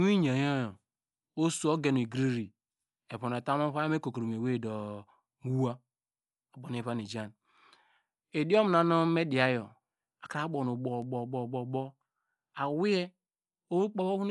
iwin oyayor oso ogen wo igiri evon wote mu uvai me kokro ewei mu wai oyo uboni iva nijan idiom nanu me diya yor akra bow nubow bow awei oho nu